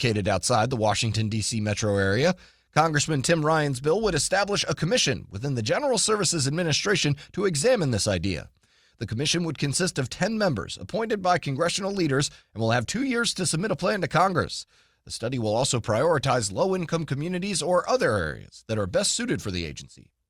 outside the Washington, D.C. metro area. Congressman Tim Ryan's bill would establish a commission within the General Services Administration to examine this idea. The commission would consist of 10 members appointed by congressional leaders and will have two years to submit a plan to Congress. The study will also prioritize low income communities or other areas that are best suited for the agency.